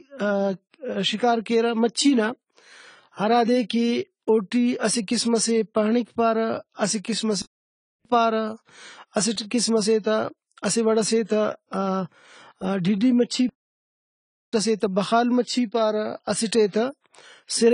شکار کیرہ مچھی نا ہرادے کہ اوٹی اسہ قسم پھنڑک پارہ اسہ قسم پارہ اسٹ قسم سے تہ اسہ وڑ سے تہ ڈڈی مچھی سے تہ بخال مچھی پارہ اسٹ ئے تہ